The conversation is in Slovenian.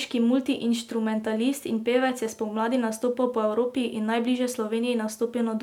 multiinštrumentalist in pevec je spomladi nastopal po Evropi in najbližje Sloveniji nastopil na